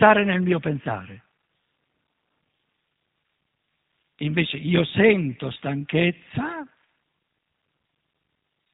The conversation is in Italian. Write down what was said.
nel mio pensare. Invece io sento stanchezza,